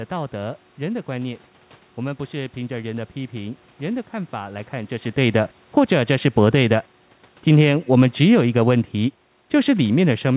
道德、人的观念，我们不是凭着人的批评、人的看法来看这是对的，或者这是不对的。今天我们只有一个问题，就是里面的生命如